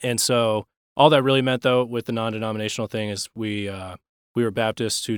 and so all that really meant though with the non-denominational thing is we uh, we were Baptists who